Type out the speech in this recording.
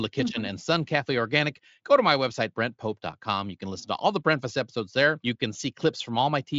Kitchen mm-hmm. and Sun Cafe Organic, go to my website, brentpope.com. You can listen to all the breakfast episodes there. You can see clips from all my TV